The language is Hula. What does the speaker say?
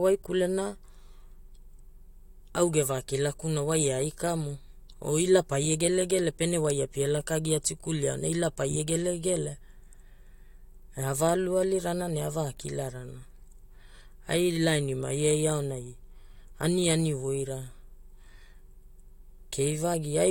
waikulena au ge vaakila kuna waia ai kamu o ila paie gelegele, pene waia pie lakagia tikuli aonai ila paie gelegele. Ne a va alu ali rana a vaakilarana, ai laani mai ai aonai aniani voira kei vagi. Ai